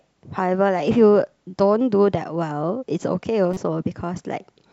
however like if you don't do that well it's okay also because like